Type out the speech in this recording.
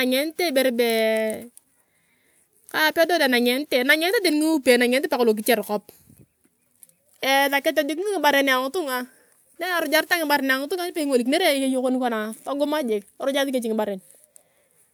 enangenete ibere bee, kapedo deng enangenete. Enangete tani ngiupe, enangenete paka lokichar kop. Esakete jik ngibaren angitunga na erujareta ngibaren angitunga napei ingolikinere ekeyekon kona toguma jik, toruyasi kech ngibaren.